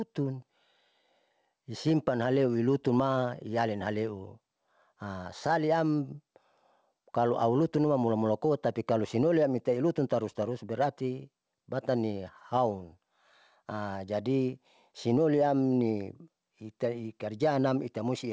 simpan haleu lumilutunma iyaliam, haleu salaam kalo au lutun luma mula mula koa tapi kalo sinoliam itailutun tarus tarus berarti batani hau jadi sinoliam ni itaikarjatam itamusti